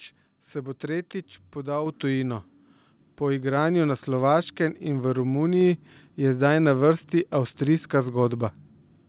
se bo tretjič podal v tujino, po igranju na Slovaškem in v Romuniji je zdaj na vrsti avstrijska zgodba.